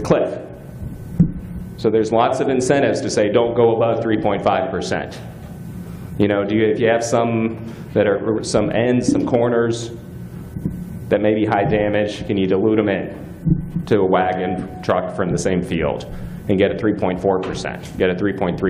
cliff. So there's lots of incentives to say don't go above 3.5%. You know, do you, if you have some that are some ends, some corners that may be high damage, can you dilute them in to a wagon truck from the same field and get a 3.4%, get a 3.3%?